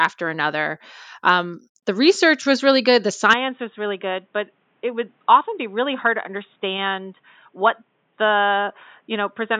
after another. Um, the research was really good, the science was really good, but it would often be really hard to understand what the you know presenter